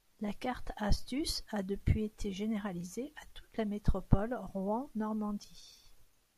La carte Astuce a depuis été généralisée à toute la métropole Rouen Normandie.